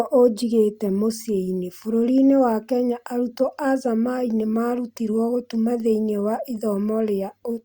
ũnjigĩte mũcĩinĩ. Bũrũrinĩ wa Kenya arutwo azamai nĩmarutirwo gũtuma thĩiniĩ wa ithomo rĩa